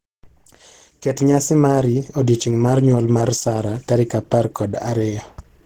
Ket nyasi mari odiechieng' mar nyuol mar Sarah tarik apar kod ariyo.